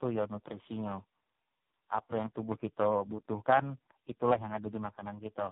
tu yo nutrisi nyo, apo yang tubuh kito butuh kan, itulah yang ado dimakanan kito,